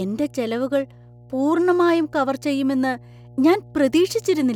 എന്‍റെ ചെലവുകൾ പൂർണ്ണമായും കവർ ചെയ്യുമെന്ന് ഞാൻ പ്രതീക്ഷിച്ചിരുന്നില്ല.